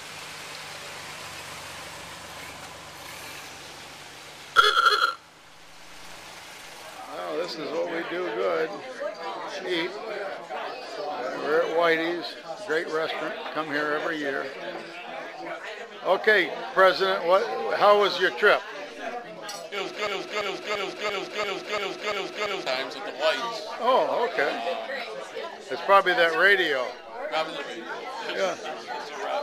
this is what we do good. Eat. we're at Whitey's, great restaurant. Come here every year. Okay, President, what? How was your trip? It was good. times at the lights. Oh, okay. It's probably that radio. Probably the radio. Yeah.